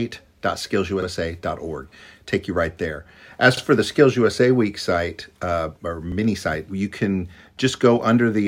advocate.skillsusa.org. Take you right there. As for the Skills USA Week site uh, or mini site, you can just go under the